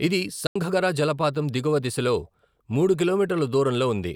ఇది సంఘగరా జలపాతం దిగువ దిశ లో మూడు కిలోమీటర్ల దూరంలో ఉంది.